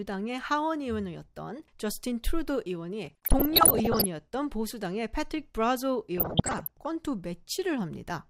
자유당의 하원 의원이었던 저스틴 트루도 의원이 동료 의원이었던 보수당의 패트릭 브라조 의원과 권투 매치를 합니다.